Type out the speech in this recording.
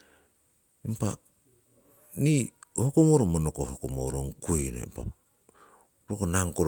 Impah nii hokumoromo nokoh hokumorong kuino, impa tii nangkoroku